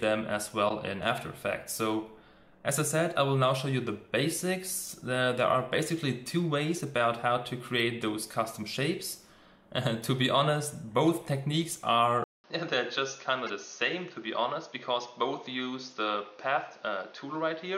them as well in After Effects. So as I said, I will now show you the basics. There are basically two ways about how to create those custom shapes. And to be honest, both techniques are they're just kind of the same to be honest because both use the path uh, tool right here.